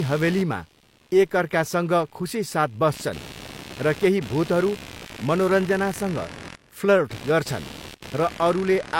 हवेलीमा एकअर्कासँग खुसीसाथ बस्छन् र केही भूतहरू मनोरञ्जनासँग फ्लर्ट गर्छन् र अरूले